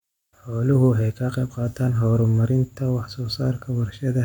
Xooluhu waxay ka qayb qaataan horumarinta wax soo saarka warshadaha